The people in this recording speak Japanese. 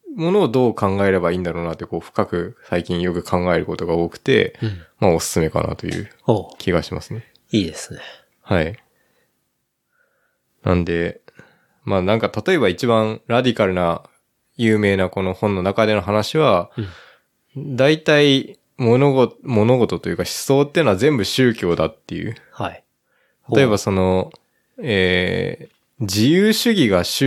ものをどう考えればいいんだろうなって、こう深く最近よく考えることが多くて、うん、まあおすすめかなという気がしますね。いいですね。はい。なんで、まあなんか例えば一番ラディカルな有名なこの本の中での話は、うん、大体物事、物事というか思想っていうのは全部宗教だっていう。はい。例えばその、えー、自由主義が宗